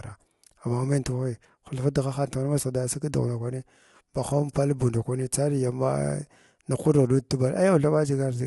tghraa amma ma mai ndukwah ghulfu dughanhn tagni masighda sig kdngh ndakwani ba hing pal buu ndakwani charii ah amma nughkut mugh tɓala ai awthaba wa dʒigar dʒiga